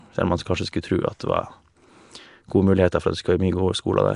Selv om man s kanskje skulle tru at det var gode muligheter for at det skal være mye gode skoler der.